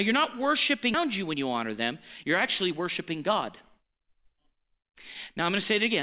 you're not worshiping around you when you honor them, you're actually worshiping God. Now, I'm going to say it again.